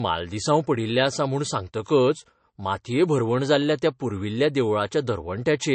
मालदिसांव पडिल्लें आसा म्हूण सांगतकच मातये भरवण जाल्ल्या त्या पुर्विल्ल्या देवळाच्या दरवंट्याचेर